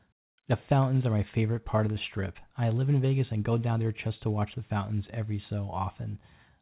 The fountains are my favorite part of the strip. I live in Vegas and go down there just to watch the fountains every so often.